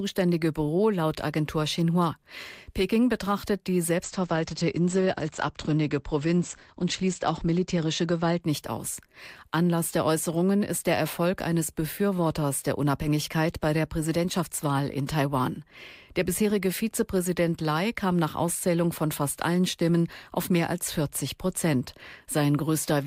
zuständige Büro laut Agentur Xinhua. Peking betrachtet die selbstverwaltete Insel als abtrünnige Provinz und schließt auch militärische Gewalt nicht aus. Anlass der Äußerungen ist der Erfolg eines Befürworters der Unabhängigkeit bei der Präsidentschaftswahl in Taiwan. Der bisherige Vizepräsident Lai kam nach Auszählung Aufstellung von fast allen Stimmen auf mehr als 40 Prozent. Sein größter